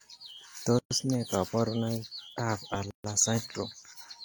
Tos nee koborunoikab Hurler syndrome?